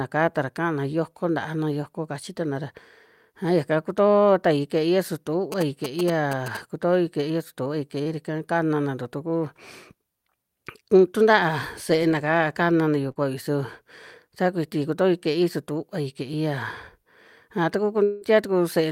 nakaa ta ra ka'a na yoko nta'a na yoko kachi tana ra yaka kutoo tai kuie'e ia su tuvai kuie'i ia ku toi kuie'i ia su tuvai kuie'i ra ika kanana tukú tu nta'a se'e na kaa kanana yu koi su sa kuiti ku toi kuie'i su tuvai kuie'i. A tukú kutiutia tukú se'e